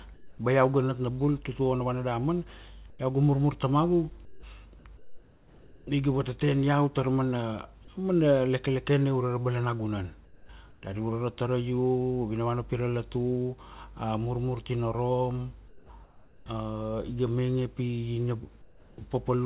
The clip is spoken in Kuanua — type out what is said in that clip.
Ba iau ga natnabul tutua vanavana damana, iau ga murmur tamagu, ma iga vatatten iau tara mana, amana lekelekene ure ra balanagunan. Dri uro ra taraiu, vinavana pira latu, a murmur tinorom, iga mainge pi ina